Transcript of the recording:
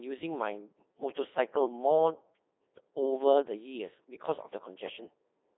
using my motorcycle more over the years because of the congestion